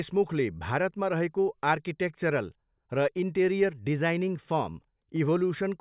देशमुखले भारतमा रहेको आर्किटेक्चरल र इन्टेरियर डिजाइनिङ फर्म इभोलुसनको